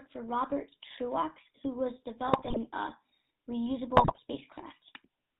for Robert Truax who was developing a reusable spacecraft.